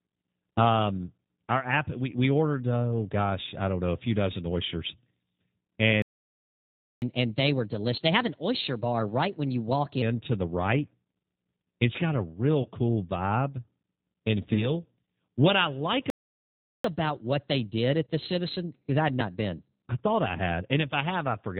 Um, our app we, we ordered oh gosh i don't know a few dozen oysters and and they were delicious they have an oyster bar right when you walk in to the right it's got a real cool vibe and feel what i like about what they did at the citizen because i had not been i thought i had and if i have i forgot